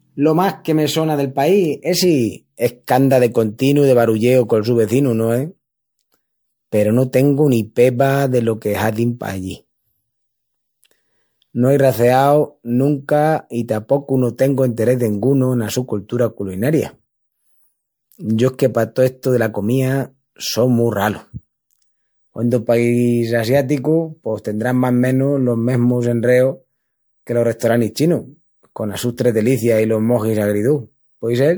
Lo más que me sona del país essi es qu'anda de continu de barulleu col su vezinu, no es? Peru no tengu ni peba delo que hazin pallí. No ei raceau nunca i tapocu no tengu enterès dengunu ena su coltura culinaria. Yo es que pa tó estu dela comía só mu ralu. Huendu país asiáticu pos tendrán más menus los mesmu enreus que los restoranis chinus, conas sus tres delicias i los mojis agridús. Puei sel?